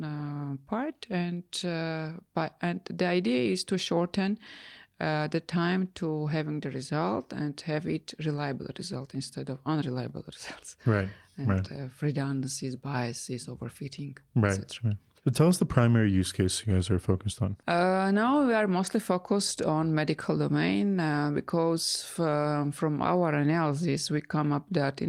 uh, part and uh, by and the idea is to shorten uh, the time to having the result and have it reliable result instead of unreliable results right and right. Uh, redundancies biases overfitting right, right. So tell us the primary use case you guys are focused on. Uh, now we are mostly focused on medical domain uh, because f- um, from our analysis we come up that in